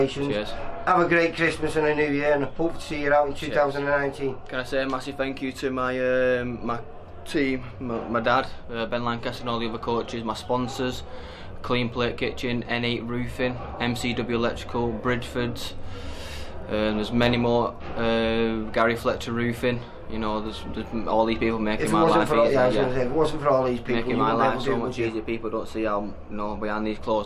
Cheers. Have a great Christmas and a new year, and hope to see you out in Cheers. 2019. Can I say a massive thank you to my um, my team, my, my dad, uh, Ben Lancaster, and all the other coaches, my sponsors, Clean Plate Kitchen, N8 Roofing, MCW Electrical, Bridgeford's. Um, there's many more uh, Gary Fletcher Roofing. You know, there's, there's all these people making my life easier. Yeah, yeah. Say, it wasn't for all these people, making my life so much easier. People don't see how you know behind these closed